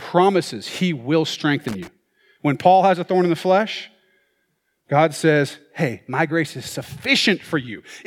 promises He will strengthen you. When Paul has a thorn in the flesh, God says, Hey, my grace is sufficient for you.